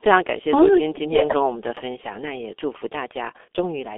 非常感谢淑君今天跟我们的分享，那也祝福大家，终于来